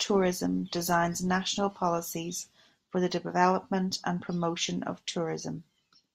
Tourism designs national policies for the development and promotion of tourism.